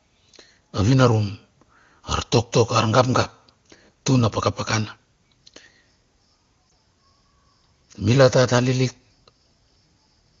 a vinarum ar toktok argapgap tun na pakapakana. Mila tata liklik